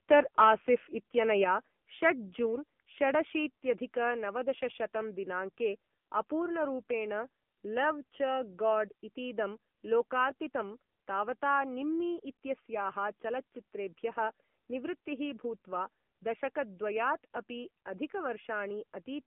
अख्तर् आसिऴ् इत्यनया षट् जून् षडशीत्यधिक नवदशशतं दिनाङ्के अपूर्णरूपेण लव् च गाड् इतीदं लोकार्पितं, तावता निम्मी इत्यस्याः चलच्चित्रेभ्यः निवृत्तिः भूत्वा दशकद्वयात् अपि अधिकवर्षाणि